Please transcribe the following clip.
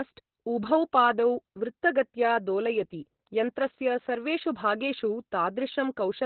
उभौ पादौ वृत्तगत्या दोलयति, यन्त्रस्य सर्वेषु भागेषु तादृशं कौशलं